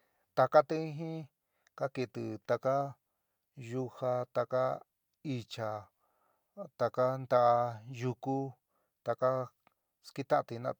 takáti jin ka kɨnti taká yujá, taka ichá, taka nta'a yukú, taká sketa'anti jina'atɨ